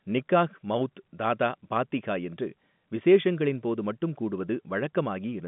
நிக்காஹ் மௌத் தாதா பாத்திஹா என்று விஸேஷங்களின் போது மட்டும் கூடுவது வழக்கமாகியிருந்தது.